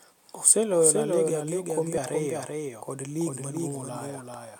Oseloyo La Liga gi okombe ariyo kod lig maduong' Ulaya.